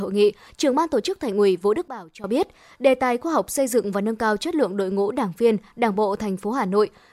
hội nghị, Trưởng ban Tổ chức Thành ủy Vũ Đức Bảo cho biết, đề tài khoa học xây dựng và nâng cao chất lượng đội ngũ đảng viên, Đảng bộ thành phố Hà Nội,